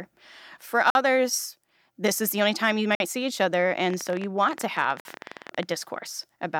For others, this is the only time you might see each other, and so you want to have a discourse about